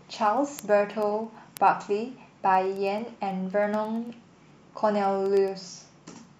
Charles Burton Buckley Bai Yan and Vernon Cornelius